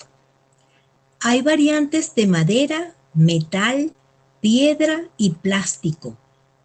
Hay variantes de madera, metal, piedra y plástico.